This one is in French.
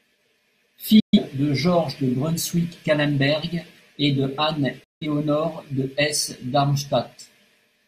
Fille de Georges de Brunswick-Calenberg et de Anne-Éléonore de Hesse-Darmstadt.